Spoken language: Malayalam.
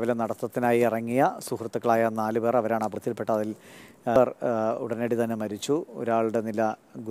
രാവിലെ നടത്തത്തിനായി ഇറങ്ങിയ സുഹൃത്തുക്കളായ നാല് പേർ അവരാണ് അപകടത്തിൽപ്പെട്ട അതിൽ പേർ ഉടനടി തന്നെ മരിച്ചു ഒരാളുടെ നില